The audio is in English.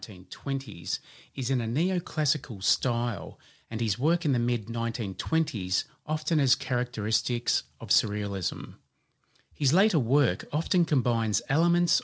1920s is in a neoclassical style, and his work in the mid 1920s often has characteristics of surrealism. His later work often combines elements